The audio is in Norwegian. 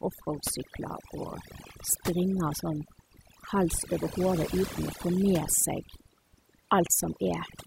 offroad-sykler og springe sånn hals over hode uten å få med seg alt som er